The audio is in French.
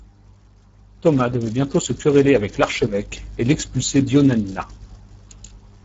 Thomas devait bientôt se quereller avec l’archevêque et l’expulser d’Ioannina.